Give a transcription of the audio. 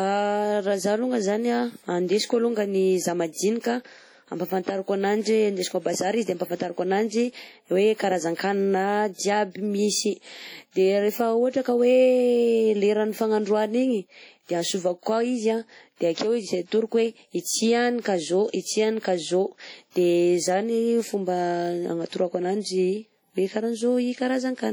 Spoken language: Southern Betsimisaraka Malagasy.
Raha zaho alongany zany a andesino alongany zàmadinika ampafantariko ananjy andesiko a bazary izy de ampafantariko ananjy hoe karazan-kanina jiaby misy. De rehefa ohatra ka hoe leran'ny fagnandroana igny de antsovako koà izy an de akeo izy atoroko hoe ity any ka zao, ity any ka zao de zany fomba agnatoroako ananjy hoe karahan-jao i karazan-kanina.